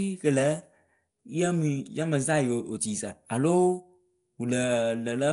kɨ lǝ ya mɨ ya mɨ za yio otuisa aloo wɨ lǝǝ lǝ lǝ